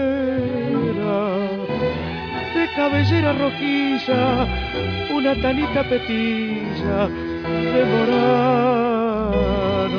abuela de cabellera rojiza, una tanita petilla de morano.